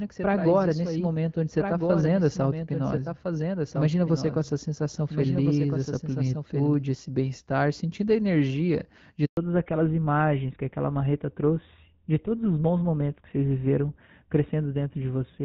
que você traz isso aí para agora, nesse momento onde você está fazendo essa auto-hipnose. Imagina você com essa sensação feliz, essa plenitude, esse bem-estar, sentindo a energia de todas aquelas imagens que aquela marreta trouxe, de todos os bons momentos que vocês viveram crescendo dentro de você,